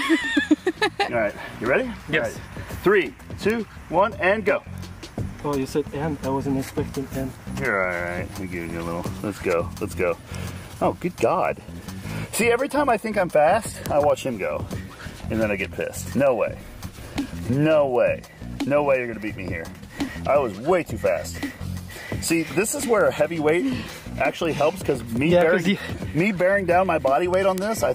All right, you ready? Yes. Right. Three, two, one, and go. Oh, you said and. I wasn't expecting and. You're all right. We give you a little. Let's go. Let's go. Oh, good God. See, every time I think I'm fast, I watch him go. And then I get pissed. No way. No way. No way you're going to beat me here. I was way too fast. See, this is where a heavyweight actually helps because me, yeah, bearing, me bearing down my body weight on this, I